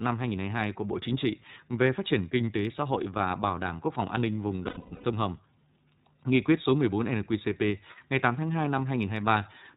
năm 2022 của Bộ Chính trị về phát triển kinh tế xã hội và bảo đảm quốc phòng an ninh vùng đồng bằng sông Hồng – Nghị quyết số 14 NQCP ngày 8 tháng 2 năm 2023